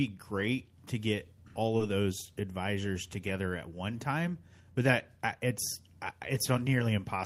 be great to get all of those advisors together at one time, but that it's it's nearly impossible